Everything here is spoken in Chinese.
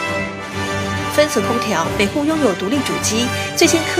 分层空调，每户拥有独立主机，最新科